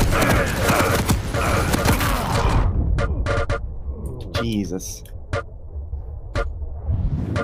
Jesus.